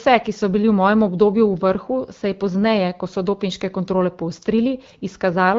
vse, ki so bili v mojem obdobju v vrhu, se je pozneje, ko so dopinške kontrole poostrili, izkazalo,